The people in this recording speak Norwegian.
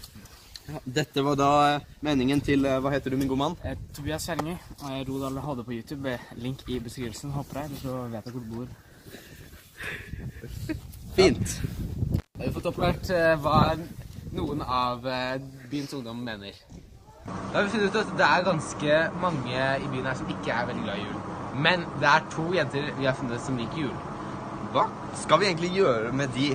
Ja, dette var da eh, meningen til eh, Hva heter du, min gode mann? Eh, Tobias og jeg Kjerringøy. Rodal HD på YouTube. Eh, link i beskrivelsen. Håper jeg, så vet jeg hvor du bor. Fint. Ja. Vi fått opplært hva noen av byens ungdom mener. Da har vi funnet ut at det er ganske mange i byen her som ikke er veldig glad i jul. Men det er to jenter vi har funnet som liker jul. Hva skal vi egentlig gjøre med de?